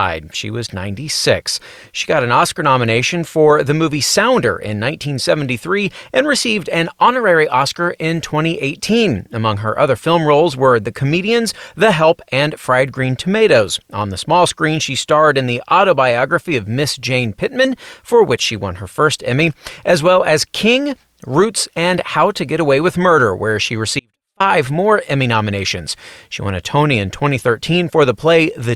died. She was 96. She got an Oscar nomination for the movie Sounder in 1973 and received an honorary Oscar in 2018. Among her other film roles were The Comedians, The Help, and Fried Green Tomatoes. On the small screen, she starred in the autobiography of Miss Jane Pittman, for which she won her first Emmy, as well as King, Roots, and How to Get Away with Murder, where she received five more Emmy nominations. She won a Tony in 2013 for the play The